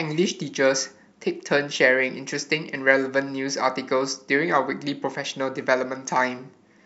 English teachers take turns sharing interesting and relevant news articles during our weekly professional development time